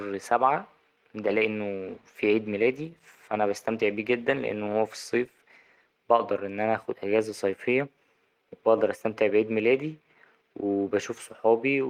سبعة ده لأنه فيه عيد ميلادي فا أنا بستمتع بيه جدا لأن هو في الصيف بقدر إن أنا أخد أجازة صيفية وبقدر أستمتع بعيد ميلادي وبشوف صحابي